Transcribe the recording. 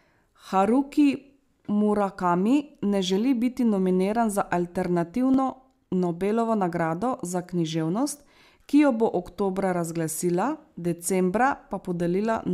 Haruki Murakami ne želi biti nominiran za alternativno Nobelovo nagrado za književnost, ki jo bo oktobra razglasila, decembra pa podelila